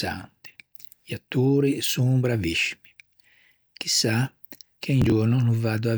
interessante, i attori son braviscimi. Chi sà che un giorno no vaddo à